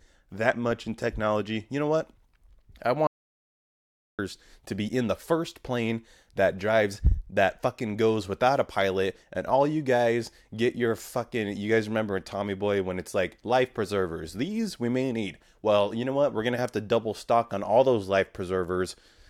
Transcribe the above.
that much in technology, you know what? I want motherfuckers to be in the first plane that drives that fucking goes without a pilot and all you guys get your fucking you guys remember Tommy Boy when it's like life preservers. These we may need. Well, you know what? We're going to have to double stock on all those life preservers